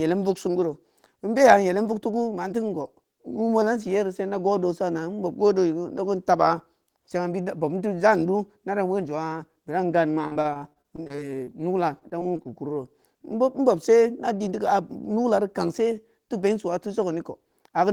yelim wug sen gurō. In bēya yelim vug tigun yu maān tikum kū wulan inn seē yero sai nda gwo joō saāna nbob ywo doō e gū ndakum tabā sun ā bob nti jan dūu ndan won jonaā bi dan gan man nu gul da wun ku kuro ro, n bob sen nda din ki āa nugulāa kan sa ti bengsuwa ti jokoni ko, agu